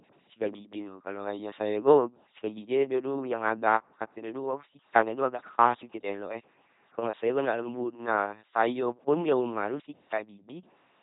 sikat gigi nyo, kalo ayah sayo tu sikat gigi tu yang agak keras elok e kalo mak sayo ko nak lembut, nah sayo pun di rumah tu sikat gigi